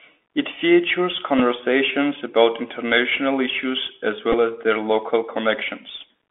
It features conversations about international issues as well as their local connections.